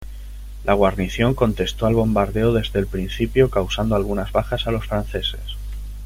La guarnición contestó al bombardeo desde el principio, causando algunas bajas a los franceses.